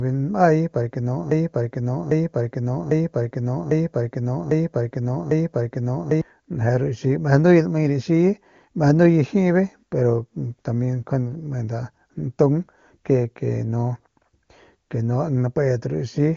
biu nmaay pa ke nu nje ru raxi meje nuye lameye ru raxiye meje nuye jibe pero tambien njuande me nda ntung ke ke no ke no ing napeut ru raxi